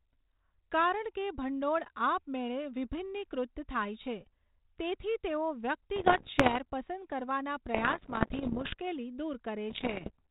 કારણ કે ભંડોળ આપમેળે વિભીન્નીકૃત થાય છે, તેથી તેઓ વ્યક્તિગત શેર પસંદ કરવાના પ્રયાસમાંથી મુશ્કેલી દૂર કરે છે.